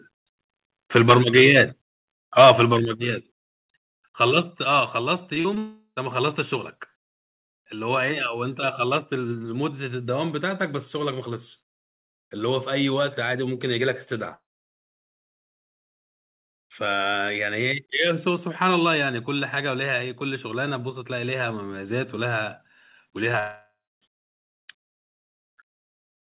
في البرمجيات اه في البرمجيات خلصت اه خلصت يومك ما خلصتش شغلك اللي هو ايه او انت خلصت مدة الدوام بتاعتك بس شغلك ما خلصش اللي هو في اي وقت عادي ممكن يجي لك استدعاء فيعني ايه إيه، سو- سبحان الله يعني كل حاجة وليها ايه كل شغلانة تبص تلاقي ليها مميزات ولها وليها